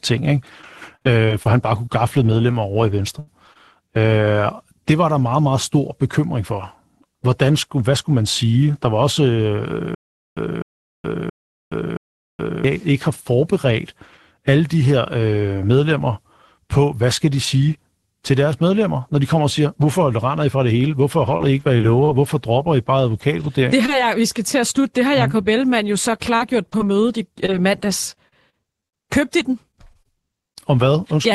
ting, ikke? Øh, for han bare kunne gafle medlemmer over i Venstre. Øh, det var der meget, meget stor bekymring for hvordan skulle, hvad skulle man sige? Der var også øh, ikke har forberedt alle de her øh, medlemmer på, hvad skal de sige til deres medlemmer, når de kommer og siger, hvorfor render I fra det hele? Hvorfor holder I ikke, hvad I lover? Hvorfor dropper I bare advokatvurdering? Det har jeg, vi skal til at slutte, det har mm. Jacob mm. Ellemann jo så klargjort på mødet i øh, mandags. Købte I den? Om hvad? Undskyld. Ja,